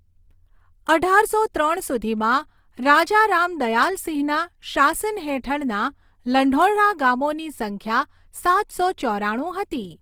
અઢારસો ત્રણ સુધીમાં, રાજા રામ દયાલ સિંહના શાસન હેઠળના લંઢૌરા ગામોની સંખ્યા સાતસો ચોરાણું હતી.